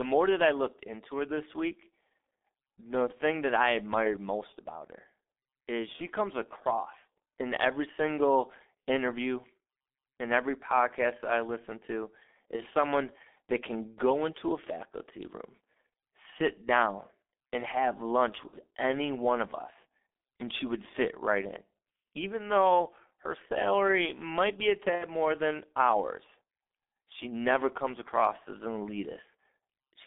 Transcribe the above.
more that I looked into her this week, the thing that I admired most about her is she comes across in every single interview, in every podcast that I listen to, is someone that can go into a faculty room, sit down, and have lunch with any one of us, and she would fit right in, even though her salary might be a tad more than ours. She never comes across as an elitist. She